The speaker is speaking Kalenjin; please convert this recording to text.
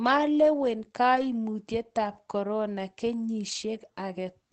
malewen kaimutietab korona kenyisiek age